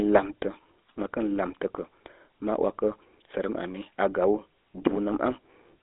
lamtə. Mə kən lamtə kə̀, ma wakə sərəm ami aa gaw bunəm am.